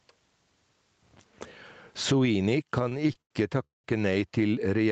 Soini kan ikke takke nei til